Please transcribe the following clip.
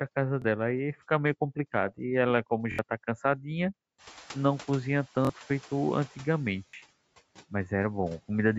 casa dela. Aí fica meio complicado. E ela, como já está cansadinha, não cozinha tanto feito antigamente. Mas era bom. Comida de